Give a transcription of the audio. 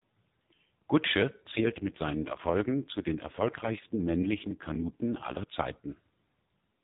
Gutsche zählt mit seinen Erfolgen zu den erfolgreichsten männlichen Kanuten aller Zeiten.